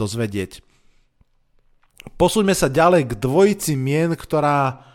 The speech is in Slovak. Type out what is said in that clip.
dozvedieť. Posúďme sa ďalej k dvojici mien, ktorá